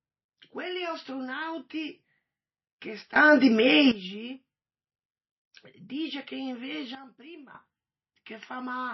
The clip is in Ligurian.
quelli astronauti che stan di meixi, dixe che invegian primma, che fa mâ